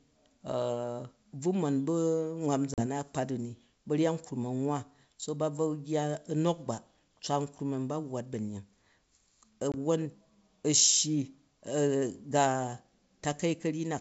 buu mon bu nwap nzaan a u̱ kpat a ni ba̱ryaat nkru̱m a̱ nwwa, ba bvo yya a̱nok ba tswa mkrum a̱mi ba waat ba̱nying, won a̱ shyi ga takai ka̱ryi na